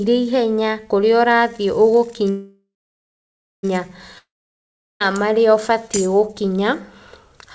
irĩ ihenya, kũrĩa ũrathiĩ ũgũkinya marĩa ũbatiĩ gũkinya.